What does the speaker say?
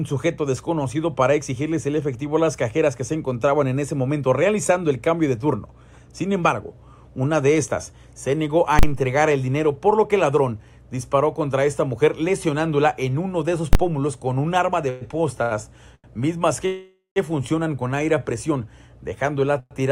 sujeto desconocido para exigirles el efectivo a las cajeras que se encontraban en ese momento realizando el cambio de turno. Sin embargo, una de estas se negó a entregar el dinero por lo que el ladrón disparó contra esta mujer lesionándola en uno de sus pómulos con un arma de postas, mismas que funcionan con aire a presión, dejándola